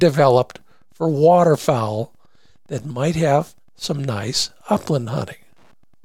developed for waterfowl that might have some nice upland hunting.